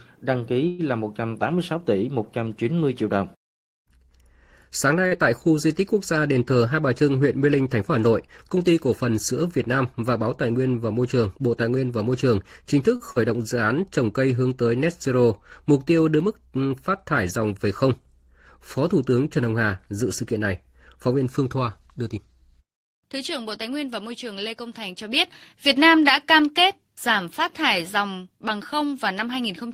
đăng ký là 186 tỷ 190 triệu đồng. Sáng nay tại khu di tích quốc gia đền thờ Hai Bà Trưng, huyện Mê Linh, thành phố Hà Nội, công ty cổ phần sữa Việt Nam và báo Tài nguyên và Môi trường, Bộ Tài nguyên và Môi trường chính thức khởi động dự án trồng cây hướng tới net zero, mục tiêu đưa mức phát thải dòng về không. Phó Thủ tướng Trần Hồng Hà dự sự kiện này. Phóng viên Phương Thoa đưa tin. Thứ trưởng Bộ Tài nguyên và Môi trường Lê Công Thành cho biết, Việt Nam đã cam kết giảm phát thải dòng bằng không vào năm